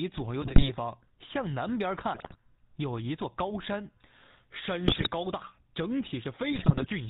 左右的地方，向南边看，有一座高山，山势高大，整体是非常的俊